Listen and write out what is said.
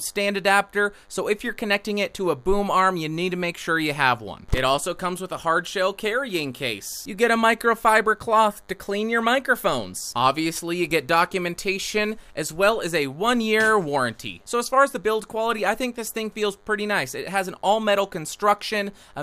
stand adapter. So if you're connecting it to a boom arm, you need to make sure you have one. It also comes with a hard shell carrying case. You get a microfiber cloth to clean your microphones. Obviously, you get documentation as well as a one year warranty. So as far as the build quality, I think this thing feels pretty nice. It has an all metal construction, a